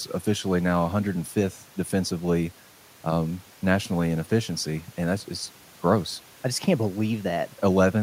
officially now 105th defensively um, nationally in efficiency, and that's it's gross. I just can't believe that 11th